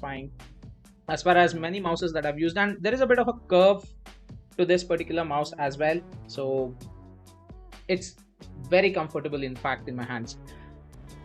as far as many mouses that I've used. And there is a bit of a curve to this particular mouse as well. So it's very comfortable, in fact, in my hands.